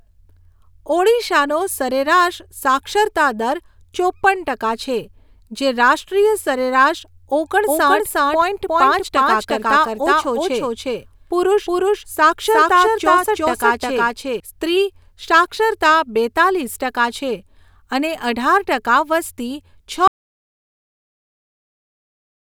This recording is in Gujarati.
ઓડિશાનો સરેરાશ સાક્ષરતા દર ચોપ્પન ટકા છે જે રાષ્ટ્રીય સરેરાશ ઓગણસાઠ પોઈન્ટ પાંચ ટકા કરતાં ઓછો છે. પુરૂષ સાક્ષરતા ચોસઠ ટકા છે. સ્ત્રી સાક્ષરતા બેંતાલીસ ટકા છે અને અઢાર ટકા વસ્તી છ